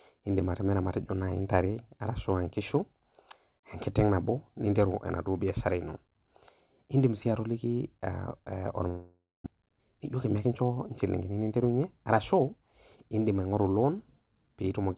indim atimira matejo naji ntare, nkishu arashu enkiteng nabo pinteru enaduo biashara ino. Indim sii atoliki ormarei nijoki pee kincho nchilingini ninterunyie , arashu indim aingoru loan pitumoki